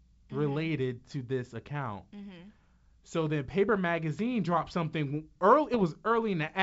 mm-hmm. related to this account. Mm-hmm. So then Paper Magazine dropped something early. It was early in the